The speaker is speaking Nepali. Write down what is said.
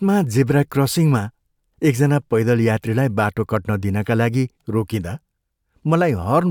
जेब्रा क्रसिङमा एकजना पैदल यात्रीलाई बाटो कट्न दिनका लागि रोकिँदा मलाई हर्न